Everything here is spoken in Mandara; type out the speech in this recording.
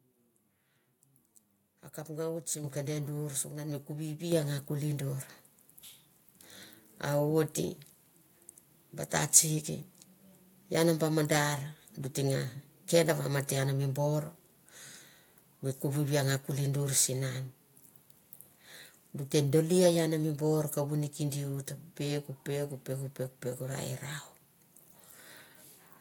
Kap nga oit kenda dur sunan mi kuvivi a nga kuli dur. Aoiti ba tatsik. ian ba madar du teng nga kendavamate an mi bor. mi kuvivi anga kuli dur sin an du te doli ian mi bor. mi kuvivi a nga kuli dur sin. Du te dolian mi bor kavu niken i ut peuk peuk peuk. peuk peuk ra i rau.